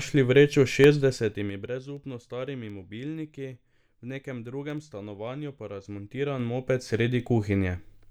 našli vrečo s šestdesetimi brezupno starimi mobilniki, v nekem drugem stanovanju pa razmontiran moped sredi kuhinje.